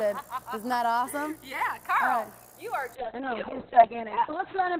Isn't that awesome? Yeah, Carl, you are just I know, huge. he's gigantic. Yes. So let's go ahead and